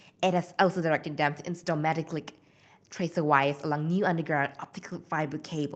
it has also directed them install metallic tracer wires along new underground optical fibre cables